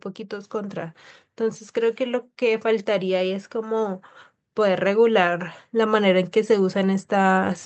poquitos contra. Entonces creo que lo que faltaría ahí es como poder regular la manera en que se usan estas